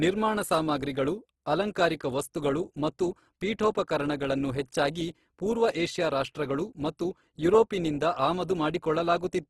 ನಿರ್ಮಾಣ ಸಾಮಗ್ರಿಗಳು, ಅಲಂಕಾರಿಕ ವಸ್ತುಗಳು ಮತ್ತು ಪೀಠೋಪಕರಣಗಳನ್ನು ಹೆಚ್ಚಾಗಿ ಪೂರ್ವ ಏಷ್ಯಾ ರಾಷ್ಟ್ರಗಳು ಮತ್ತು ಯುರೋಪಿನಿಂದ ಆಮದು ಮಾಡಿಕೊಳ್ಳಲಾಗುತ್ತಿತ್ತು.